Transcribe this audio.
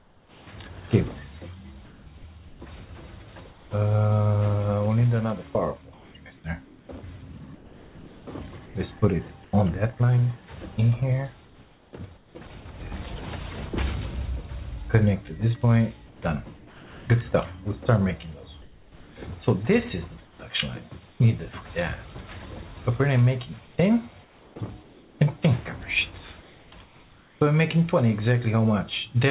cables. Uh, we'll need another power point, mister. Let's put it on that line in here. Connect to this point. Done. Good stuff. We'll start making those. So this is the production line needed for that. But we're making 10 and 10 commissions. So we're making 20 exactly how much that